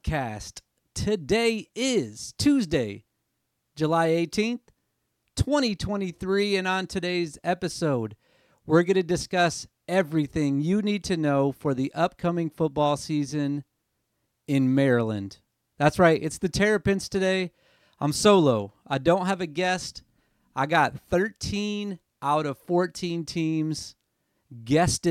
Podcast. Today is Tuesday, July 18th, 2023. And on today's episode, we're going to discuss everything you need to know for the upcoming football season in Maryland. That's right, it's the Terrapins today. I'm solo, I don't have a guest. I got 13 out of 14 teams guessed